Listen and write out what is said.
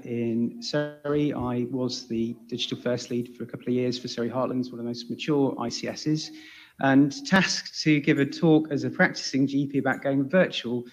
in Surrey. I was the digital first lead for a couple of years for Surrey Heartlands, one of the most mature ICSs and tasked to give a talk as a practicing GP about going virtual